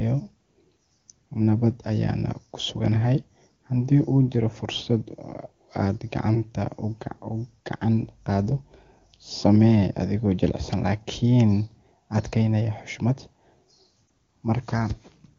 nabad ayaana ku suganahay.” Hadduu jiro fursad aad gacanta u gacan qaaddo, samee adigoo jilicsan laakiin adkaynaya xushmadda. Marka